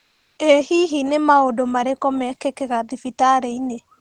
Ĩ hihi nĩ maũndũ marĩkũ mekĩkaga thibitarĩ-inĩ?